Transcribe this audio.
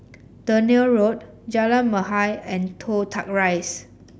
Dunearn Road Jalan Mahir and Toh Tuck Rise